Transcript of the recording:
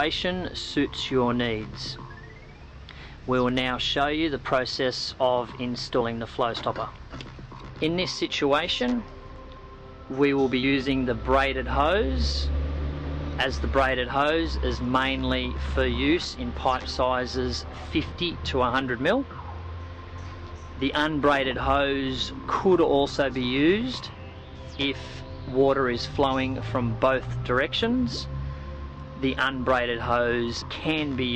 situation suits your needs. We will now show you the process of installing the flow stopper. In this situation we will be using the braided hose as the braided hose is mainly for use in pipe sizes 50 to 100 mil. The unbraided hose could also be used if water is flowing from both directions the unbraided hose can be